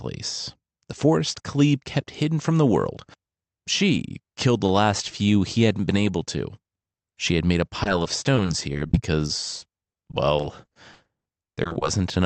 place, the forest Khalib kept hidden from the world. She killed the last few he hadn't been able to. She had made a pile of stones here because, well, there wasn't